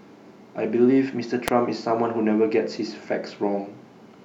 I believe Mister Trump is someone who never gets his facts wrong